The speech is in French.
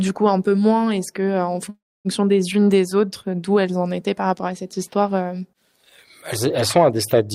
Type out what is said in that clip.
du coup un peu moins Est-ce que en fonction des unes des autres, d'où elles en étaient par rapport à cette histoire elles, sont à des stades